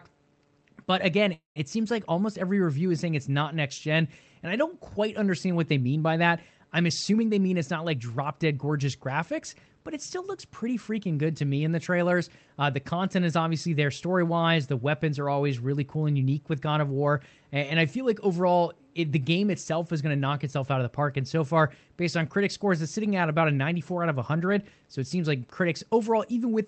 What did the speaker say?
But again, it seems like almost every review is saying it's not next gen. And I don't quite understand what they mean by that. I'm assuming they mean it's not like drop dead gorgeous graphics, but it still looks pretty freaking good to me in the trailers. Uh, the content is obviously there story wise. The weapons are always really cool and unique with God of War. And, and I feel like overall, it, the game itself is going to knock itself out of the park. And so far, based on critic scores, it's sitting at about a 94 out of 100. So it seems like critics overall, even with